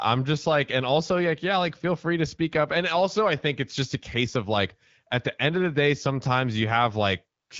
I'm just like, and also like, yeah, like feel free to speak up. And also, I think it's just a case of like, at the end of the day, sometimes you have like